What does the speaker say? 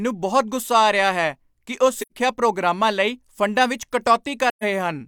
ਬਹੁਤ ਗੁੱਸਾ ਆ ਰਿਹਾ ਹੈ ਕਿ ਉਹ ਸਿੱਖਿਆ ਪ੍ਰੋਗਰਾਮਾਂ ਲਈ ਫੰਡਾਂ ਵਿੱਚ ਕਟੌਤੀ ਕਰ ਰਹੇ ਹਨ।